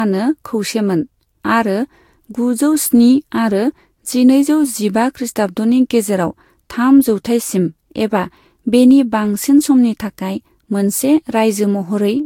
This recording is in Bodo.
खौसेमोन आरो गुजौ स्नि आरो जिनैजौ जिबा खृष्टाब्दनि गेजेराव थाम जौथाइसिम एबा बेनि बांसिन समनि थाखाय मोनसे रायजो महरै